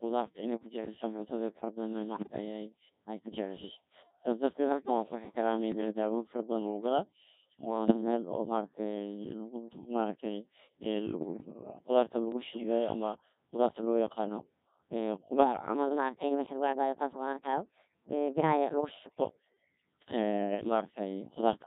qodartaa inay ku jeclisa, cunto taraa badan, ma araktii ay, ay, ay ku jeclisaa. Saas darteed halkan waa ku xiga raamayn daawo farabado oo logu gadaheh. Waa namel oo ma araktii guud, ma araktii ah, luu, qodarta loo shiidayo ama qodarta loo yaqaano, ah, qubaha amal maalintii in meeshan lagu cabbaayo. Taas oo aan arkaya biraya lagu shubto, ah, ma araktii qodarta.